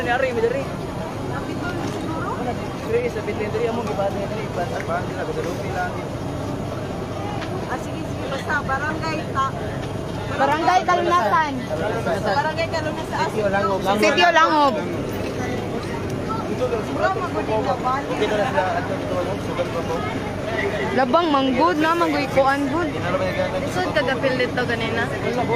ni ari mi diri ano? Diri sa bitin diri amo gibati diri ibat pa nila ko dumi langit Ah sige sige basta barangay ta Barangay Kalunasan. Barangay Kalunasan. Sitio Langob. Sitio Langob. Labang manggod na manggoy ko an good. Usod ka gapilit to ganina.